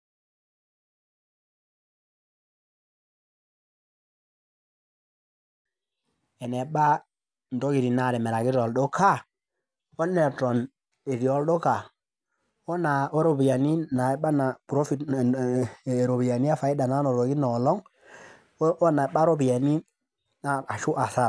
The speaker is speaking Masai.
ntokitin natimiraki tolduka onetok etii olduka ona oropiyiani naba ana profit ropiyani e faida nainotoki ina olong' weneba iropiyani